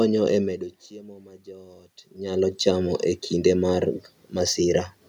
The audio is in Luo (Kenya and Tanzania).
konyo e medo chiemo ma joot nyalo chamo e kinde mag masira